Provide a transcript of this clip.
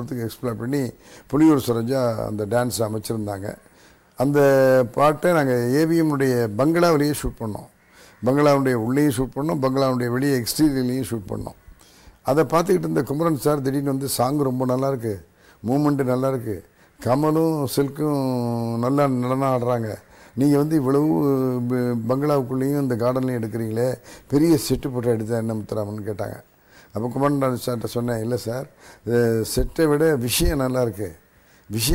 தூரத்துக்கு எக்ஸ்ப்ளாய் பண்ணி புளியூர் சுரஞ்சா அந்த டான்ஸ் அமைச்சிருந்தாங்க அந்த பாட்டை நாங்கள் ஏவிஎம்னுடைய பங்களாவிலேயே ஷூட் பண்ணோம் பங்களாவுடைய உள்ளேயும் ஷூட் பண்ணோம் பங்களாவுடைய வெளியே எக்ஸ்டீரியர்லேயும் ஷூட் பண்ணோம் அதை பார்த்துக்கிட்டு இருந்த குமரன் சார் திடீர்னு வந்து சாங் ரொம்ப நல்லாயிருக்கு மூமெண்ட்டு நல்லாயிருக்கு கமலும் சில்க்கும் நல்லா நடனம் ஆடுறாங்க நீங்கள் வந்து இவ்வளவு பங்களாவுக்குள்ளேயும் இந்த கார்டன்லேயும் எடுக்கிறீங்களே பெரிய செட்டு போட்டு எடுத்தா என்ன முத்துராமன் கேட்டாங்க அப்போ குமரன் சார்கிட்ட சொன்னேன் இல்லை சார் செட்டை விட விஷயம் நல்லாயிருக்கு விஷயம்